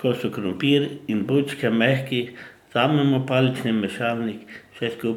Ko so krompir in bučke mehki, vzamemo palični mešalnik in vse skupaj